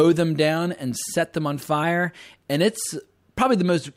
them down and set them on fire. And it's probably the most